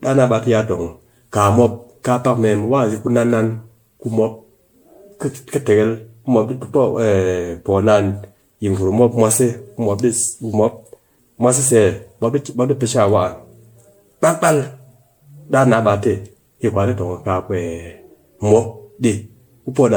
da naa ɓe a tɨ ya tong kaa mop, kaa pak mee waazi ku nan nan ku mop kɨ kɨtekel ku mop ɗi pɨ poo naan yi gurum. mop mwase, mwase se mop ɗi pɨ shaawa an balbal, daa naa ɓe a te yi kwan a tong a mop ɗi ku poo